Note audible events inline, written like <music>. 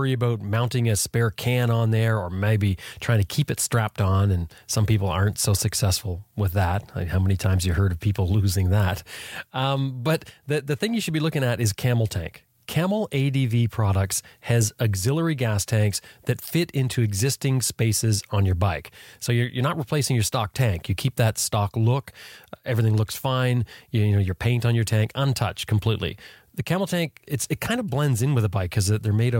about mounting a spare can on there or maybe trying to keep it strapped on, and some people aren't so successful with that. Like how many times you heard of people <laughs> losing that? Um, but the, the thing you should be looking at is Camel Tank. Camel ADV products has auxiliary gas tanks that fit into existing spaces on your bike. So you're, you're not replacing your stock tank. You keep that stock look. Everything looks fine. You, you know your paint on your tank untouched completely the camel tank it's it kind of blends in with a bike because they're made